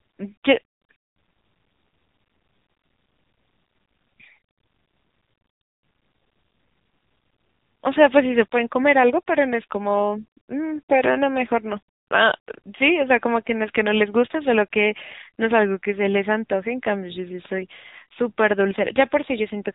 Yo- O sea, pues sí se pueden comer algo, pero no es como, "Mm, pero no, mejor no. Ah, sí, o sea, como que no es que no les guste, solo que no es algo que se les antoje. En cambio, yo sí soy súper dulcera. Ya por sí, yo siento